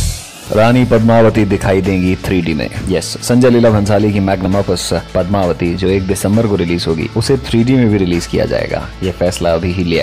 रानी पद्मावती दिखाई देंगी थ्री में यस संजय लीला भंसाली की मैग्नम ऑफिस पद्मावती जो एक दिसंबर को रिलीज होगी उसे थ्री में भी रिलीज किया जाएगा ये फैसला अभी ही लिया